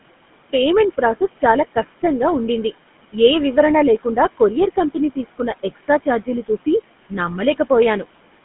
Payment process చాలా కష్టంగా ఉండింది, ఏ వివరణ లేకుండా కొరియర్ కంపెనీ తీసుకున్న ఎక్స్ట్రా ఛార్జీలు చూసి నమ్మలేకపోయాను.